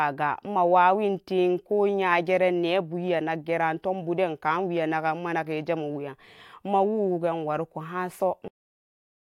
immaten konyageran ne bu iyana kgeran tombuden karan we anagan immagai zamuweyan mawu wogan wariko hanso